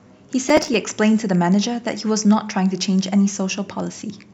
he said he explained to the manager that he was not trying to change any social policy